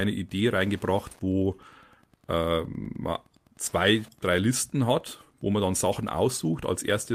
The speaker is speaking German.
Idee reingebracht, wo äh, man zwei, drei Listen hat, wo man dann Sachen aussucht. Als erstes